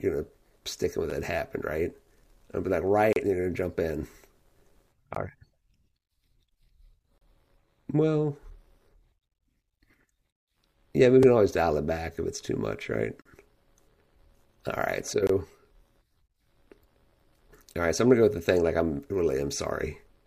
you're gonna sticking with it happened, right? I'll be like, right, and you're gonna jump in. Well, Yeah, we can always dial it back if it's too much, right? All right, so all right, so I'm gonna go with the thing like I'm really am sorry.